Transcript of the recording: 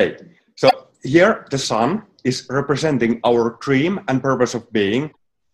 so here the sun is representing our dream and purpose of being,